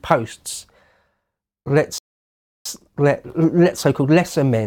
posts, let's let let so-called lesser men